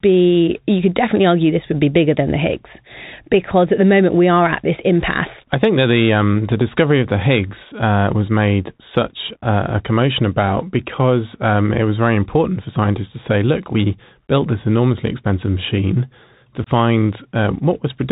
be, you could definitely argue this would be bigger than the Higgs because at the moment we are at this impasse. I think that the, um, the discovery of the Higgs uh, was made such a, a commotion about because um, it was very important for scientists to say, look, we built this enormously expensive machine to find uh, what was